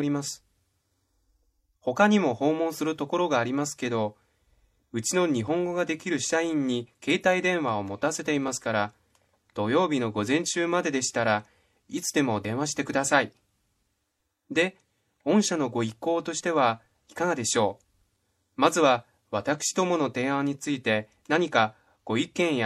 ります。他にも訪問するところがありますけど、うちの日本語ができる社員に携帯電話を持たせていますから、土曜日の午前中まででしたらいつでも電話してください。で、御社のご意向としてはいかがでしょうまずは私どもの提案について何かご意見